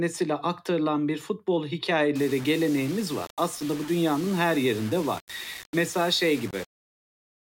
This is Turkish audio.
nesile aktarılan bir futbol hikayeleri geleneğimiz var. Aslında bu dünyanın her yerinde var. Mesela şey gibi